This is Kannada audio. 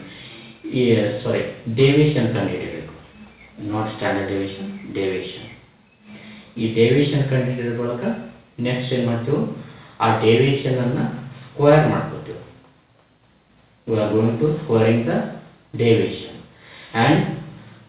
ಸಾರಿ ಡೇವಿಯೇಷನ್ ಕಂಡುಹಿಡಿಯಬೇಕು ನಾಟ್ ಸ್ಟ್ಯಾಂಡರ್ಡ್ ಡೇವಿಯೇಷನ್ ಡೇವಿಯೇಷನ್ ಈ ಡೇವಿಯೇಷನ್ ಕಂಡುಹಿಡಿದ ಬಳಕ ನೆಕ್ಸ್ಟ್ ಏನು ಮಾಡ್ತೀವಿ ಆ ಡೇವಿಯೇಷನನ್ನು ಸ್ಕ್ವೇರ್ ಮಾಡ್ಕೋತೀವಿ we are to squaring the deviation and